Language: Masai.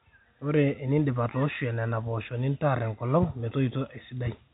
ore eniindip atooshu nena poosho nintaar enkolong metoito esidai